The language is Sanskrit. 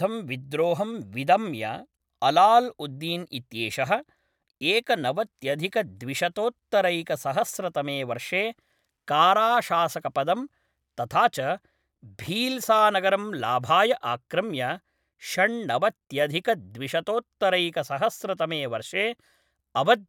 विद्रोहं विदम्य अलाल् उद्दीन् इत्येषः एकनवत्यधिकद्विशतोत्तरैकसहस्रतमे वर्षे काराशासकपदं, तथा च भील्सानगरम् लाभाय आक्रम्य षण्णवत्यधिकद्विशतोत्तरैकसहस्रतमे वर्षे अवध्